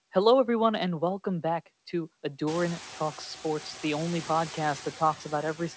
Hello, everyone, and welcome back to Aduran Talks Sports, the only podcast that talks about every